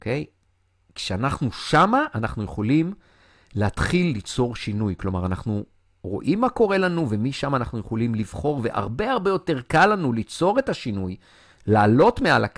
אוקיי? Okay? כשאנחנו שמה, אנחנו יכולים להתחיל ליצור שינוי. כלומר, אנחנו רואים מה קורה לנו, ומשם אנחנו יכולים לבחור, והרבה הרבה יותר קל לנו ליצור את השינוי, לעלות מעל הקו,